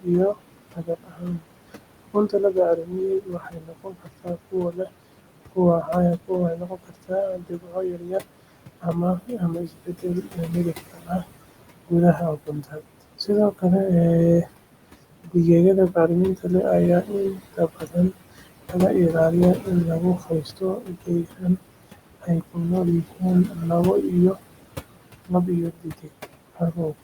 iyo cadab ahaan ukunta la bacriimiyey waxe noqoni karta kuwa leh lagu garta dibco yaryar ama isbaadal midabka ah gudaha ukunta sidhoo kale een digaagada bacriiminta leh intaa badan laga ilaaliyo ina lagu hasta deeg ah ukunta mel ey kunolyihin lab iyo didhig.